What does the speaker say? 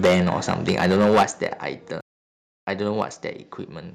band or something I don't know what's that item I don't know what's that equipment